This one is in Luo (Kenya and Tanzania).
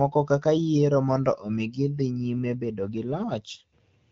moko kaka yiero mondo omi gidhi nyime bedo gi loch?